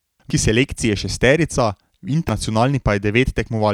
V selekciji je šesterica, v internacionalni pa je devet tekmovalcev.